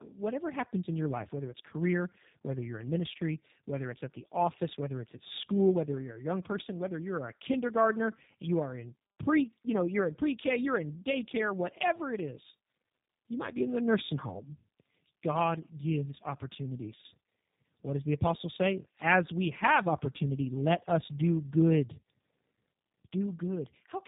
whatever happens in your life, whether it's career, whether you're in ministry, whether it's at the office, whether it's at school, whether you're a young person, whether you're a kindergartner, you are in pre, you know, you're in pre-K, you're in daycare, whatever it is. You might be in the nursing home. God gives opportunities. What does the apostle say? As we have opportunity, let us do good. Do good. How